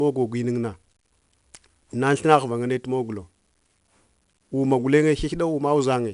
magoguyim na unthunna uvaghe magogula, ummah gulenye anheheɗa umma uzanye